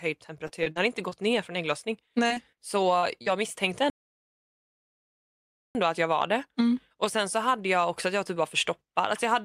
förhöjd temperatur. Den hade inte gått ner från ägglossning. Nej. Så jag misstänkte ändå att jag var det. Mm. Och sen så hade jag också att jag typ var förstoppad. Alltså jag hade